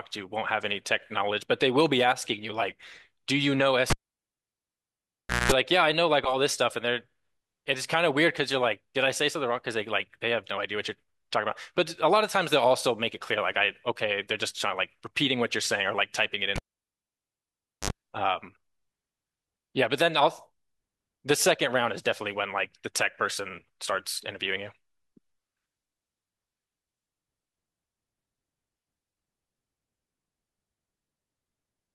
to won't have any tech knowledge, but they will be asking you, like, do you know like, yeah, I know like all this stuff. And they're, it's kind of weird because you're like, did I say something wrong? Because they like, they have no idea what you're talking about. But a lot of times they'll also make it clear, like, I, okay, they're just trying like repeating what you're saying or like typing it into um, Yeah, but then I'll the second round is definitely when like the tech person starts interviewing you.